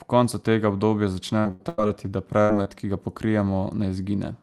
koncu tega obdobja začne ugotavljati, da predmet, ki ga pokrijemo, ne izgine.